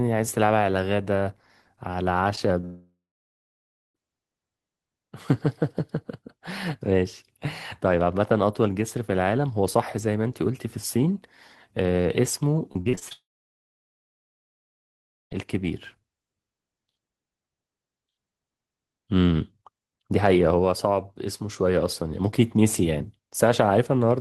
يعني عايزه تلعبي على غدا على عشاء ماشي طيب عامه اطول جسر في العالم هو صح زي ما انت قلتي في الصين آه اسمه جسر الكبير مم. دي حقيقة هو صعب اسمه شوية أصلا يعني ممكن يتنسي يعني بس أنا عشان عارفها النهاردة